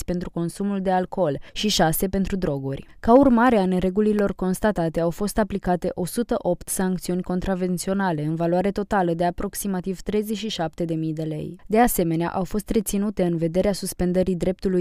pentru consumul de alcool și 6 pentru droguri. Ca urmare a neregulilor constatate au fost aplicate 108 sancțiuni contravenționale în valoare totală de aproximativ 37.000 de lei. De asemenea, au fost reținute în vederea suspendării dreptului